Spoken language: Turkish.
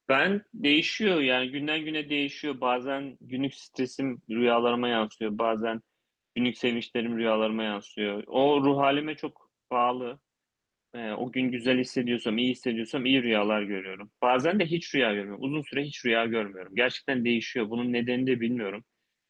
Ben değişiyor yani günden güne değişiyor. Bazen günlük stresim rüyalarıma yansıyor. Bazen günlük sevinçlerim rüyalarıma yansıyor. O ruh halime çok bağlı. Ee, o gün güzel hissediyorsam, iyi hissediyorsam iyi rüyalar görüyorum. Bazen de hiç rüya görmüyorum. Uzun süre hiç rüya görmüyorum. Gerçekten değişiyor. Bunun nedenini de bilmiyorum.